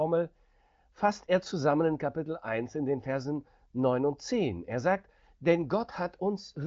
Formel fasst er zusammen in Kapitel 1 in den Versen 9 und 10. Er sagt, denn Gott hat uns